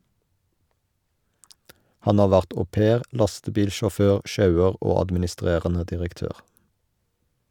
Han har vært au-pair, lastebilsjåfør, sjauer og administrerende direktør.